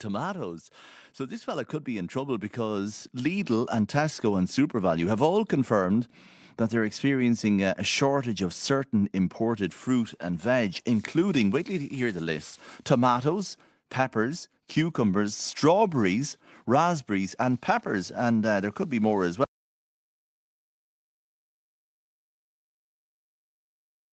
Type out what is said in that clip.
tomatoes. So this fellow could be in trouble because Lidl and Tesco and SuperValu have all confirmed that they're experiencing a, a shortage of certain imported fruit and veg, including, wait till you hear the list, tomatoes, peppers, cucumbers, strawberries, raspberries, and peppers. And uh, there could be more as well.